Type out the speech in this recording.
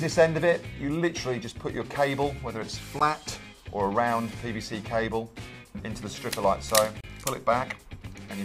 end of it, you literally just put your cable, whether it's flat or a round PVC cable, into the stripper like so. Pull it back and you've